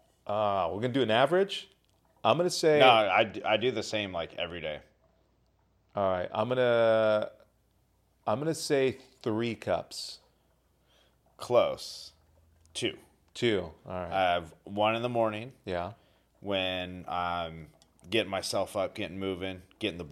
Uh, we're gonna do an average. I'm gonna say no. I, I do the same like every day. All right. I'm gonna I'm going to say three cups. Close. Two. Two. All right. I have one in the morning Yeah. when I'm getting myself up, getting moving, getting the